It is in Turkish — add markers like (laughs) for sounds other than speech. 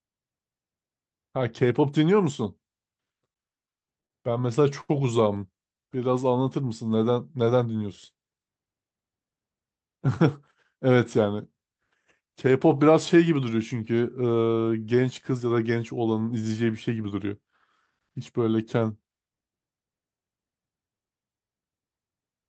Ha K-pop dinliyor musun? Ben mesela çok uzağım. Biraz anlatır mısın? Neden neden dinliyorsun? (laughs) Evet yani. K-pop biraz şey gibi duruyor çünkü e, genç kız ya da genç olanın izleyeceği bir şey gibi duruyor. Hiç böyle ken